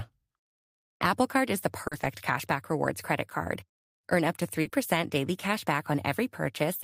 Apple Card is the perfect cashback rewards credit card. Earn up to 3% daily cashback on every purchase